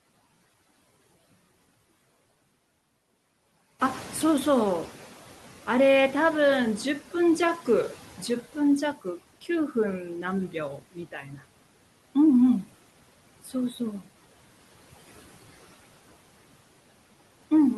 あ、そうそう。あれ、多分10分弱、10分弱、9分何秒みたいな。うんうん。そうそううん